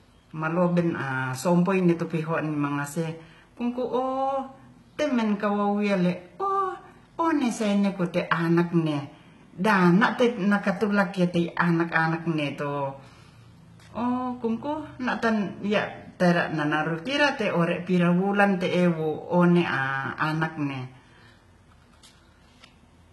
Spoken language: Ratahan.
maloben a sompoi snetopihoan mangase ungku o temen kamawiele o one se ne kote anak ne dana te nakatalu na ketei anak anak ne to o kumko natan ya tera nana kira te ore pira wulan te'e wo one a anak ne